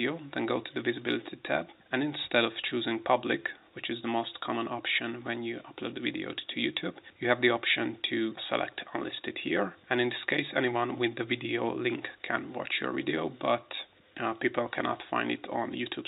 then go to the visibility tab and instead of choosing public, which is the most common option when you upload the video to, YouTube, you have the option to select unlisted here. And in this case, anyone with the video link can watch your video, but uh, people cannot find it on YouTube